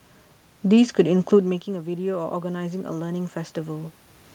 these could include making a video or organising a learning festival